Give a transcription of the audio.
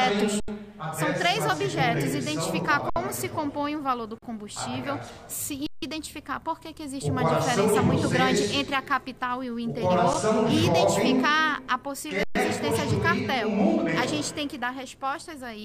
São três objetos: identificar como se compõe o valor do combustível, se identificar por que, que existe uma diferença muito grande entre a capital e o interior e identificar a possível existência de cartel. A gente tem que dar respostas a